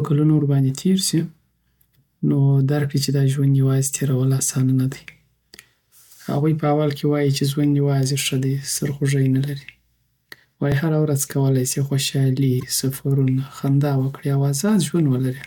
څوکلونه ورباندی تیرسی نو درک کړی چی دا ژوند یوازی تیرول اسانه ندی هغوی په اول کی وایی چی ژوند یوازې ښه دی، سرخوږی نه لري. وایی هره ورځ کولای سی خوشحالۍ، سفرونه، خندا وکړی او ازاد ژوند ولری